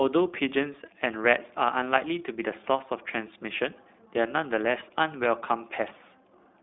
although pigeons and rats are unlikely to be the source of the transmission they are nonetheless unwelcome pests